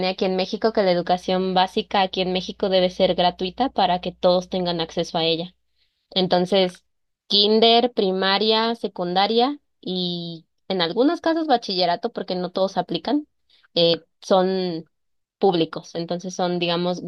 aquí en México, que la educación básica aquí en México debe ser gratuita para que todos tengan acceso a ella. Entonces, kinder, primaria, secundaria y en algunos casos bachillerato, porque no todos aplican, eh, son públicos. Entonces son, digamos,